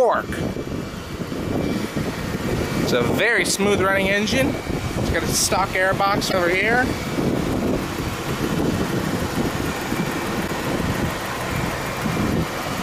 torque. It's a very smooth running engine. It's got a stock air box over here.